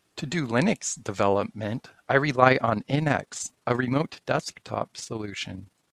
To do Linux development, I rely on NX, a remote desktop solution.